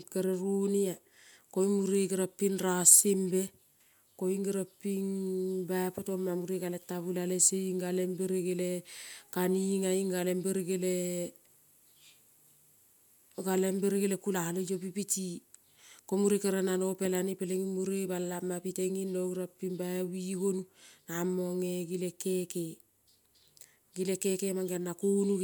kere e ronia koin mure gerion pin ron sembe koin gerionpin bai potoma mure galen tabula lese koin baipoto ma berege le kanina, galen berege. Kulaloi opi piti ko mure kere noino pelane koin mure balama piten koin no gerompin bai wigonu. Namon gilen keke. Gilen keke mangeon na konuge,